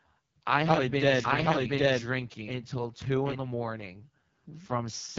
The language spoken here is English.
I have Probably been dead. drinking until two in the morning from seven